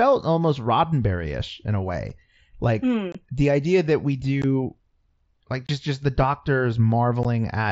felt almost roddenberry-ish in a way like mm. the idea that we do like just just the doctors marveling at